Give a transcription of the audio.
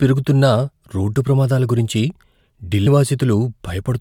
పెరుగుతున్న రోడ్డు ప్రమాదాల గురించి ఢిల్లీ నివాసితులు భయపడుతున్నారు.